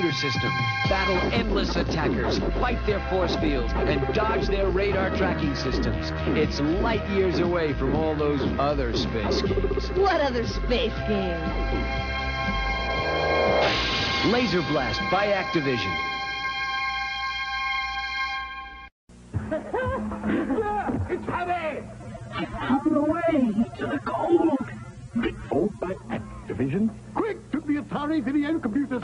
system. Battle endless attackers, fight their force fields, and dodge their radar tracking systems. It's light years away from all those other space games. What other space game? Laser Blast by Activision. to the gold. Pitfall by Activision. Quick, to the Atari Video Computer